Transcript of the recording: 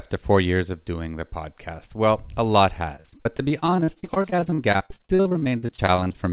after four years of doing the podcast. Well, a lot has. But to be honest, the orgasm gap still remains a challenge for